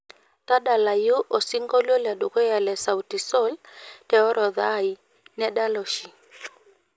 tadalayu osingolio le dukuya le sauti sol te orodha ai nedala oshi